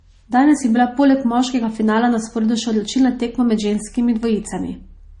Danes je bila poleg moškega finala na sporedu še odločilna tekma med ženskimi dvojicami.